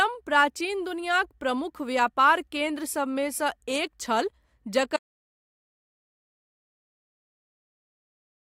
प्राचीन दुनियाक प्रमुख व्यापार केन्द्र सभमे सँ एक छल, जकर